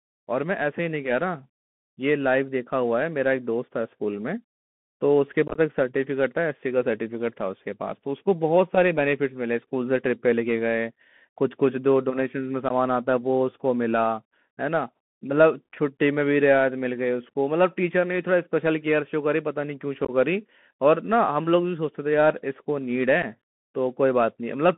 और मैं ऐसे ही नहीं कह रहा ये लाइव देखा हुआ है मेरा एक दोस्त था स्कूल में तो उसके पास एक सर्टिफिकेट था एससी का सर्टिफिकेट था उसके पास तो उसको बहुत सारे बेनिफिट्स मिले स्कूल से ट्रिप पे लेके गए कुछ कुछ दो डोनेशंस में सामान आता है वो उसको मिला है ना मतलब छुट्टी में भी रियायत मिल गई उसको मतलब टीचर ने भी थोड़ा स्पेशल केयर शो करी पता नहीं क्यों शो करी और ना हम लोग भी सोचते थे यार इसको नीड है तो कोई बात नहीं मतलब